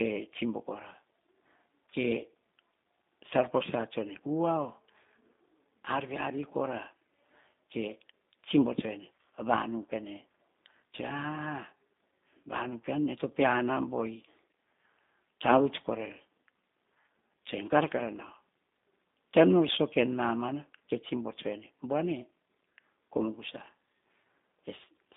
Namana tovuvu tane nama tovuvu tane nama pa bona, tete pe tsibo kora. Ke salposa tsoe korare "kuvau" ar viavi kora ke tsibo tsoe vanu pene ene to pe anabue, tsoe gara kara nauo. Potana nol sok en nama, ke